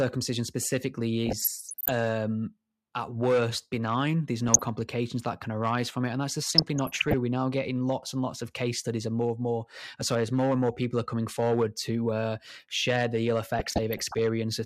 circumcision specifically is um, at worst benign. There's no complications that can arise from it, and that's just simply not true. We're now getting lots and lots of case studies, and more and more. Sorry, as more and more people are coming forward to uh, share the ill effects they've experienced.